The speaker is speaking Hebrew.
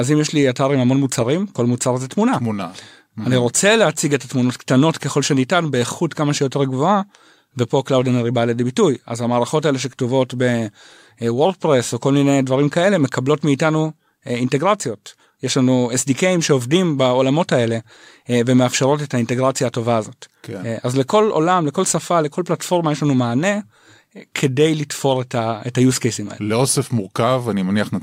אז אם יש לי אתר עם המון מוצרים, כל מוצר זה תמונה. תמונה. אני mm-hmm. רוצה להציג את התמונות קטנות ככל שניתן באיכות כמה שיותר גבוהה, ופה היא באה לידי ביטוי. אז המערכות האלה שכתובות בוורדפרס אה, או כל מיני דברים כאלה מקבלות מאיתנו אה, אינטגרציות. יש לנו SDKים שעובדים בעולמות האלה אה, ומאפשרות את האינטגרציה הטובה הזאת. כן. אה, אז לכל עולם, לכל שפה, לכל פלטפורמה יש לנו מענה. אה, כדי לתפור את ה-use cases האלה. לאוסף מורכב, אני מניח